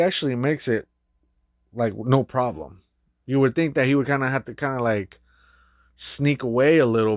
actually makes it like no problem. You would think that he would kind of have to kind of like sneak away a little